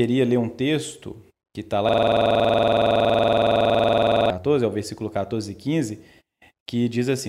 queria ler um texto que está lá 14, é o versículo 14 e 15, que diz assim: